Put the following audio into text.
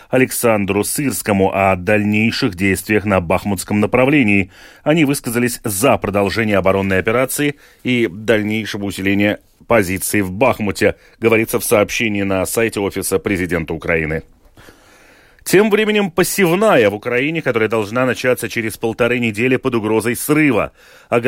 Александру Сырскому о дальнейших действиях на Бахмутском направлении. Они высказались за продолжение оборонной операции и дальнейшего усиления позиций в Бахмуте, говорится в сообщении на сайте Офиса президента Украины. Тем временем посевная в Украине, которая должна начаться через полторы недели под угрозой срыва.